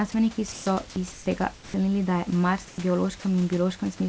Znanstveniki so iz tega sklenili, da je Mars v geološkem in biološkem